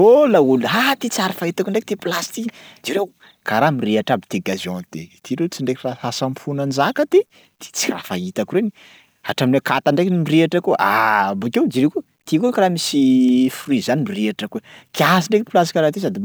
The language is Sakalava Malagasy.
laolo, ha ty tsy ary fahitako ndraiky ty plasy ty! Jereo karaha mirehatra aby ty gazon ty, ty leroa tsy ndraiky fa hasamponan-jaka ty, ty tsy raha fahitako reny, hatramin'ny akata ndraiky mirehatra koa a, aaah bôkeo jereo koa ty koa karaha misy fruit zany mirehatra koa. Kiasy ndraiky plasy karaha ty sady